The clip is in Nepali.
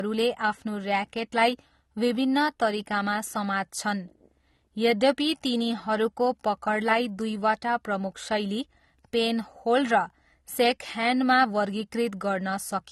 आफ्नो ऱ्याकेटलाई विभिन्न तरिकामा समात्छन्, यद्यपि तिनीहरूको पकडलाई दुईवटा प्रमुख शैली, पेनहोल्ड र सेकह्यान्डमा वर्गीकृत गर्न